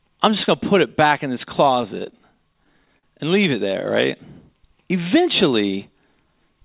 I'm just gonna put it back in this closet and leave it there, right? eventually